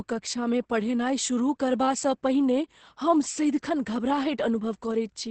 कक्षामे पढ़ेनाइ शुरू करबासँ पहिने हम सदिखन घबराहटि अनुभव करैत छी।